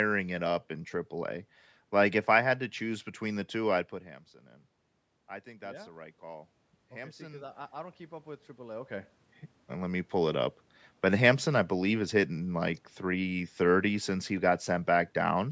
it up in AAA. Like if I had to choose between the two, I'd put Hampson in. I think that's yeah. the right call. Okay, Hampson. See, I, I, don't keep up with AAA. Okay and let me pull it up. But Hampson, I believe, is hitting like 330 since he got sent back down.